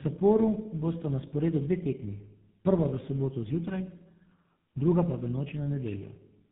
Saporu bosta na sporedu dve tekmi, prva v soboto zjutraj, druga pa v noči na nedeljo.